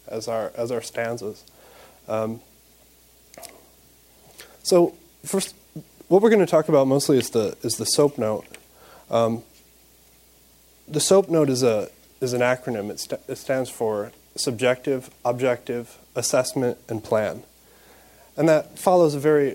as, our, as our stanzas. Um, so first, what we're going to talk about mostly is the, is the SOAP note. Um, the SOAP note is a, is an acronym. It, st- it stands for Subjective, Objective, Assessment, and Plan. And that follows a very,